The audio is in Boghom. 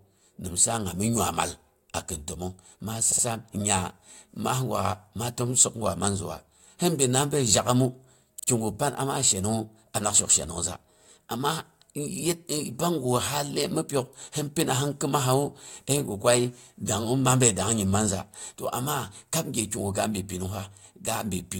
mmsa ami nuwaiy mal akhin timmong, ma sam nya maah gwa ma timsokgwa man ziwa hin binna bai jakhommu, ki gu pan ama shenong am lak shok shenong za, amma ny yet pangu ha laiyu mu mhi pyok hin pina hin kmashu ai gi kwayi danghom ma bai dang nyim manza, to amma kab ge ki gu ga bai pinungha ga bai